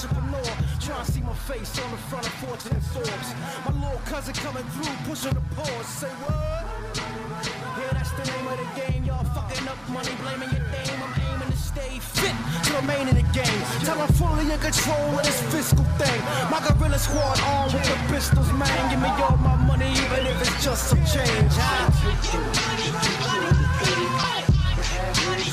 entrepreneur. Try to see my face on the front of Fortune and Forbes. My little cousin coming through, pushing the pause. Say what? Yeah, that's the name of the game. Y'all fucking up money, blaming your name. I'm aiming to stay fit to remain in the game. Tell I'm fully in control of this fiscal thing. My gorilla squad armed with the pistols, man. Give me all my money, even if it's just some change.